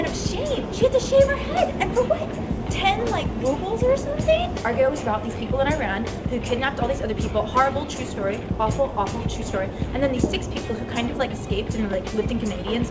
of shame. She had to shave her head. And for what? was about these people in Iran who kidnapped all these other people. Horrible true story, awful, awful true story. And then these six people who kind of like escaped and like lived in Canadians